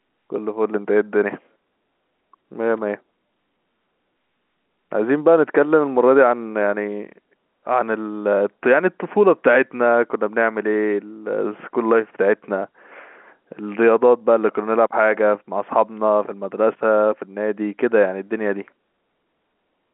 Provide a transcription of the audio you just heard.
كل فل انت ايه الدنيا مية مية عايزين بقى نتكلم المرة دي عن يعني عن ال يعني الطفولة بتاعتنا كنا بنعمل ايه السكول لايف بتاعتنا الرياضات بقى اللي كنا نلعب حاجة مع أصحابنا في المدرسة في النادي كده يعني الدنيا دي